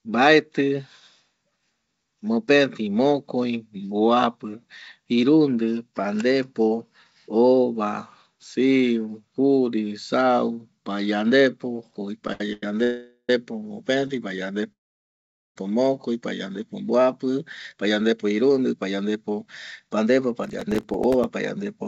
mbaeti, mopeti, mokoi, mboapi, irundi, pandepo, ova, siu, juri, sau, payandepo, jokgüi payandepo mopeti, payandepo mokoi, payandepo mboapi, payandepo irundu, payandepo pandep, payandepo ova, pyandepo